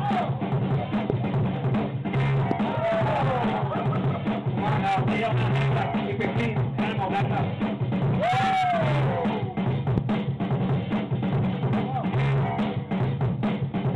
Ella una negra y